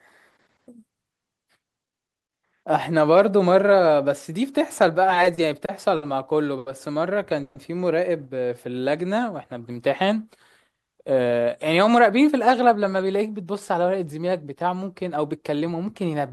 احنا برضو مرة بس دي بتحصل بقى عادي يعني بتحصل مع كله بس مرة كان في مراقب آه، في اللجنة واحنا بنمتحن آه، يعني هم مراقبين في الاغلب لما بيلاقيك بتبص على ورقة زميلك بتاع ممكن او بتكلمه ممكن